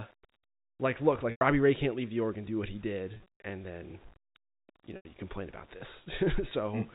like, look, like Robbie Ray can't leave the org and do what he did, and then you know you complain about this. so,